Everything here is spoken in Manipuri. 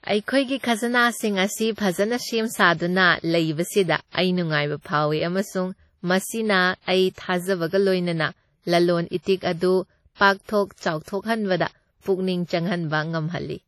ꯑꯩꯈꯣꯏꯒꯤ ꯈꯥꯖꯅꯥꯁꯤꯡ ꯑꯁꯤ ꯐꯖꯅ ꯁꯦꯝ ꯁꯥꯗꯨꯅ ꯂꯩꯕꯁꯤꯗ ꯑꯩ ꯅꯨꯡꯉꯥꯏꯕ ꯐꯥꯎꯏ, ꯑꯃꯁꯨꯡ ꯃꯁꯤꯅ ꯑꯩ ꯊꯥꯖꯕꯒ ꯂꯣꯏꯅꯅ ꯂꯂꯣꯟ ꯏꯇꯤꯛ ꯑꯗꯨ ꯄꯥꯛꯊꯣꯛ ꯆꯥꯎꯊꯣꯛꯍꯟꯕꯗ ꯄꯨꯛꯅꯤꯡ ꯆꯪꯍꯟꯕ ꯉꯝꯍꯜꯂꯤ꯫